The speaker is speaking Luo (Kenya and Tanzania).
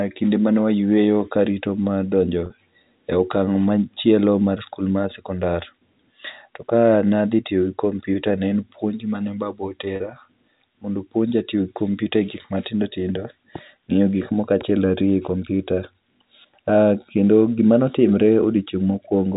kinde mane wayweyo karito donjo e okang' machielo mar skul mar sekondar. To kanadhi tiyo gi kompyuta ne en puonj mane babawa otera mondo opuonja tiyo gi kompyuta e gik matindo tindo, ng'eyo gik moko achiel ariyo e kompyuta. To gimane otimore e odiochieng mokuongo,